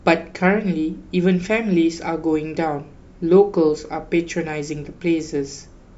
but currently even families are going down locals are patronising the places